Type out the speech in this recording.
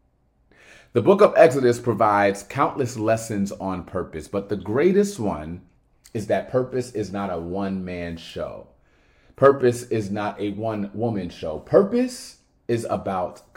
The book of Exodus provides countless lessons on purpose, but the greatest one is that purpose is not a one man show. Purpose is not a one woman show. Purpose is about